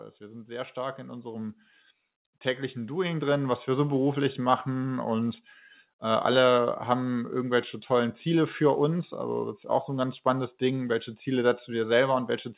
ist. Wir sind sehr stark in unserem täglichen Doing drin, was wir so beruflich machen und äh, alle haben irgendwelche tollen Ziele für uns. Also das ist auch so ein ganz spannendes Ding. Welche Ziele setzt du dir selber und welche